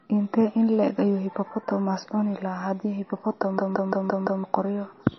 intee in le'eg ayuu hippopotamus cuni lahaa haddii hippopotamus qoryo